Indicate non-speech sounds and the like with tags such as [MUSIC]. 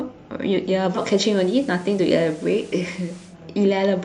ya ya block catching only nothing to elaborate [LAUGHS] ela~